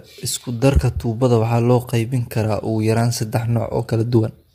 isku-darka tuubada waxaa loo qaybin karaa ugu yaraan saddex nooc oo kala duwan.